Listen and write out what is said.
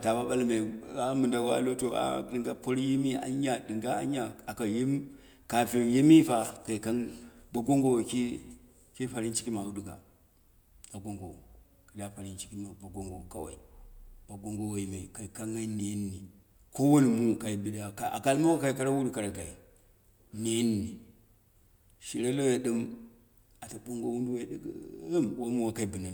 ta bo ɓalmayiu, a mɨ ndawo a loko a por yimi anya, ɗɨ nga anya, ako yi m, kafin yi mifa, kai kang bo gangawo ki farin ciki ma auduga, bogongowo farin ciki bogongowo kawai, bogungo woi me kai kanghai nun ni, ko wone mu kai biɗa ka aka almowo kai kara muru koro kai, nen ni, shire loyoi ɗɨm, ato ɓengo woduwoi ɗɨ-gɨn, wom nu wakai bɨ na